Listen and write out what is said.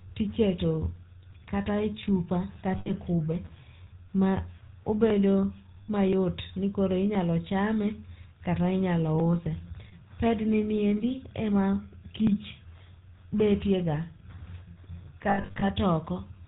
tiketo kata e chupa kata kube ma obedo mayot ni koro inyalo chame kata inyalo use. Pedni ni endi e ma kich betie ga katoko